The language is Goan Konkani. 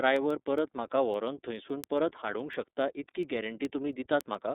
ड्रायव्हर परत म्हाका व्होरोन थंयसून परत हाडूंक शकता इतकी गॅरंटी तुमी दितात म्हाका?